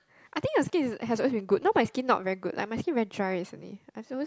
I think your skin is has always been good now my skin not very good like my skin very dry recently as always